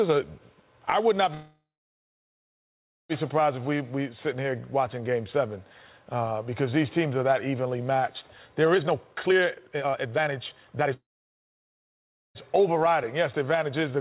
is a, I would not be surprised if we we sitting here watching Game Seven, uh, because these teams are that evenly matched. There is no clear uh, advantage that is overriding. Yes, the advantage is the